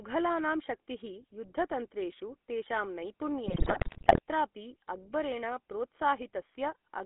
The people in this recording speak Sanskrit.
मुघलानां शक्तिः युद्धतन्त्रेषु तेषां नैपुण्येन, तत्रापि अक्बरेण प्रोत्साहितस्य